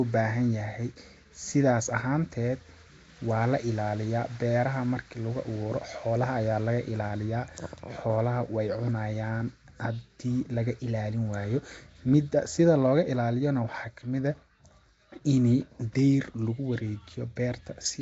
baahan yahay ,sidaas ahaan teed waa la ilaliyaa beeraha marki lagu awuuro ,xoolaha ayaa laga ilaliyaa ,xoolaha weey cunayaan hadii laga ilaalin waayo ,mida sida looga ilaaliyo ne waxaa kamid eh ini deer lagu wareejiyo beerta si